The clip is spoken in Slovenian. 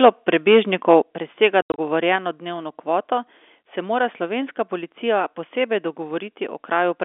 prebežnikov presega dogovorjeno dnevno kvoto, se mora slovenska policija posebej dogovoriti o kraju